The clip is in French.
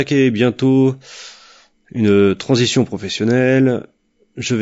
attaquer bientôt une transition professionnelle. Je vais